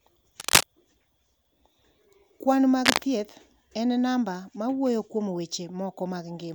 Kwan mag thieth en namba ma wuoyo kuom weche moko mag ngima.